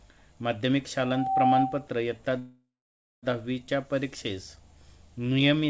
माध्यमिक शालांत प्रमाणपत्र इयत्ता दहावीच्या परीक्षेस नियमित